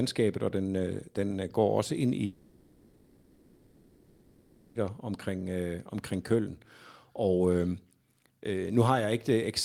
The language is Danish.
landskabet, og den, øh, den øh, går også ind i ligger omkring, øh, omkring Køln. Og øh, øh, nu har jeg ikke det